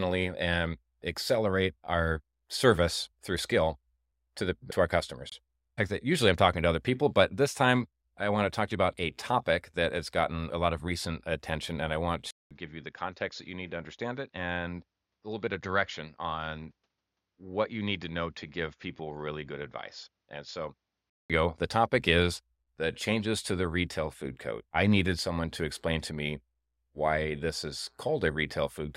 and accelerate our service through skill to the to our customers. usually I'm talking to other people, but this time I want to talk to you about a topic that has gotten a lot of recent attention, and I want to give you the context that you need to understand it and a little bit of direction on what you need to know to give people really good advice. And so here we go. The topic is the changes to the retail food code. I needed someone to explain to me why this is called a retail food